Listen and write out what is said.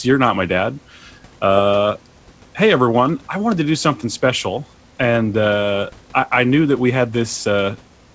you're not my dad. Uh, hey, everyone. I wanted to do something special, and uh, I-, I-, knew that we had this uh,